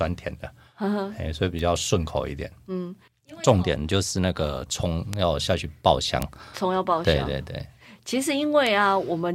酸甜的。哎，所以比较顺口一点。嗯，重点就是那个葱要下去爆香。葱要爆香。对对对。其实因为啊，我们